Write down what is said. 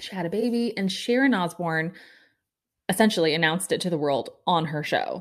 she had a baby, and Sharon Osbourne essentially announced it to the world on her show.